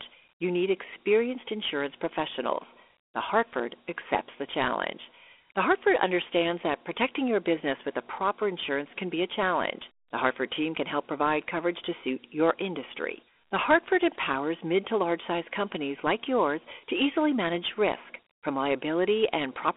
You need experienced insurance professionals. The Hartford accepts the challenge. The Hartford understands that protecting your business with the proper insurance can be a challenge. The Hartford team can help provide coverage to suit your industry. The Hartford empowers mid to large size companies like yours to easily manage risk from liability and property